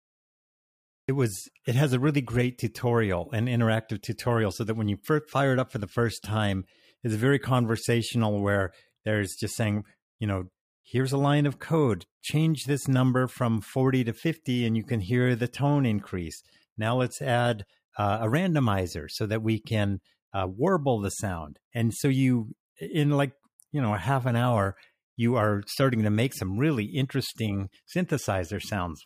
Sonic it was it has a really great tutorial an interactive tutorial so that when you first fire it up for the first time it's very conversational where there's just saying you know here's a line of code change this number from 40 to 50 and you can hear the tone increase now let's add uh, a randomizer so that we can uh, warble the sound and so you in like you know half an hour you are starting to make some really interesting synthesizer sounds